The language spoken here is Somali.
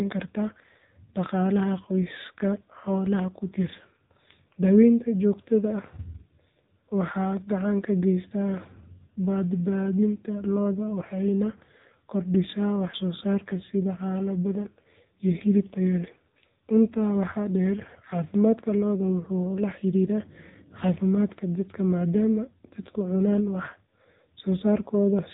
karta dhaqaalaha qoysaska xoolaha ku tiirsan. Daawaynta joogtada ah waxay gacan ka geysataa badbaadinta lo’da waxayna kordhisaa waxsoosaarka sida caano badan iyo hilib tayo leh. Intaa waxaa dheer, caafimaadka lo’da wuxuu la xiriiraa caafimaadka dadka maadaama dadku cunaan wax soosaarkooda